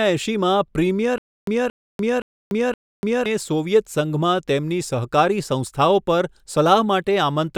ઓગણ્યાએંશીમાં, premier Soviet સંઘમાં તેમની સહકારી સંસ્થાઓ પર સલાહ માટે આમંત્રણ